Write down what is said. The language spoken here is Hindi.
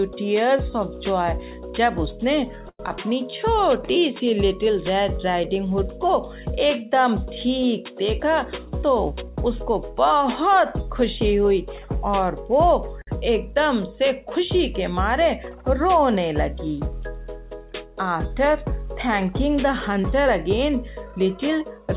टीयर्स ऑफ जॉय जब उसने अपनी छोटी सी लिटिल रेड राइडिंग हुड को एकदम ठीक देखा तो उसको बहुत खुशी हुई और वो एकदम से खुशी के मारे रोने लगी after thanking the hunter again little